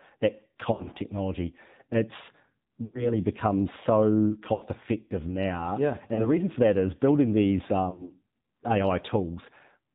that kind of technology. It's become so cost effective now. Yeah. And reason for that is building these um, AI tools